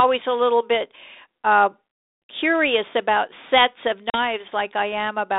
always a little bit uh, curious about sets of knives, like I am about